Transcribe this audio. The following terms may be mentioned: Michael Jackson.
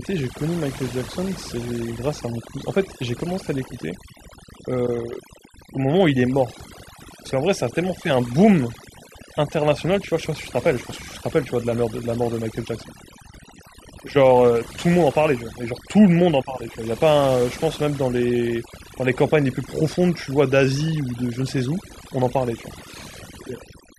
j'ai connu Michael Jackson, c'est grâce à mon cousin. En fait, j'ai commencé à l'écouter euh, au moment où il est mort. Parce qu'en vrai, ça a tellement fait un boom international, tu vois, je sais pas si tu te rappelles, je pense que tu te rappelles, tu vois, de la mort de, de la mort de Michael Jackson. Genre, euh, tout le monde en parlait, tu vois, et genre, tout le monde en parlait, tu vois. Il y a pas un- je pense même dans les, dans les campagnes les plus profondes, tu vois, d'Asie ou de je ne sais où, on en parlait, tu vois. Et,